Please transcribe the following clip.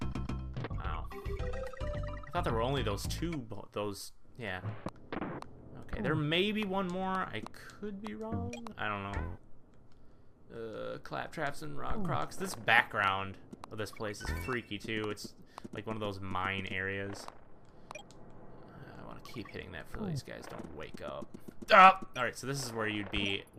Wow. I thought there were only those two, those, yeah. Okay, there may be one more. I could be wrong. I don't know. Uh, traps and Rock Krocs. This background of this place is freaky too. It's like one of those mine areas keep hitting that for oh. these guys don't wake up. Ah! All right, so this is where you'd be